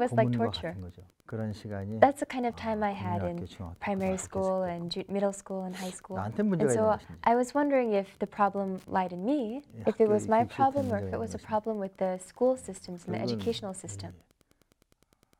was like torture. That's the kind of time I had in primary school and middle school and high school. And so I was wondering if the problem lied in me, if it was my problem or if it was a problem with the school systems and the educational system.